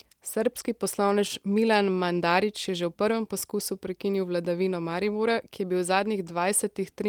Srbski poslovnež Milan Mandarić je že v prvem poskusu prekinil vladavino Maribora, ki je bil v zadnjih dvajsetih